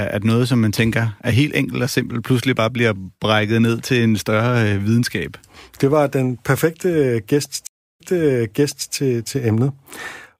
at noget, som man tænker er helt enkelt og simpelt, pludselig bare bliver brækket ned til en større øh, videnskab. Det var den perfekte øh, gæst til, til emnet.